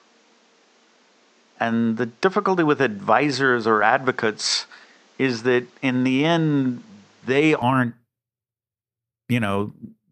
And the difficulty with advisors or advocates is that in the end, they aren't, you know,